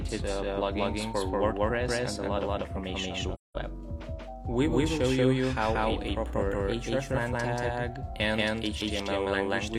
uh, plugins for WordPress and a lot of information on the We will show you how a proper hreflang tag and HTML language